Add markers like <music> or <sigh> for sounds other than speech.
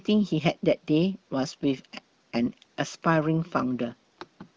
meeting he had that day was with <noise> an aspiring founder